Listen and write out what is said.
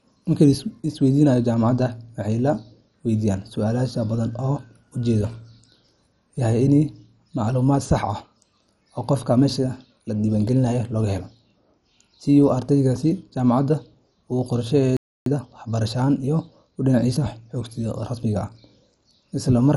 jaamacadda, waxaa la weydiiyaa su’aalo badan oo ujeedkoodu yahay in la helo macluumaad sax ah oo dhammaystiran oo ku saabsan ardayga si jaamacaddu u qorshayso waxbarashadiisa, u diiwaangeliso xogtiisa rasmiga ah, isla